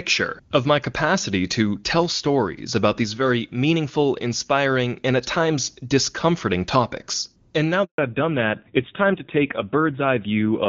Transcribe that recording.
picture of my capacity to tell stories about these very meaningful, inspiring, and at times discomforting topics. And now I've done that, it's time to take a bird's eye view